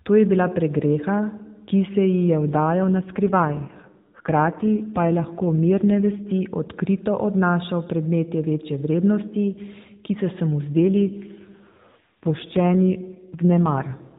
To je bila pregreha, ki se ji je vdajal na skrivaj, hkrati pa je lahko mirne vesti odkrito odnašal predmete večje vrednosti, ki so se mu zdeli puščeni vnemar.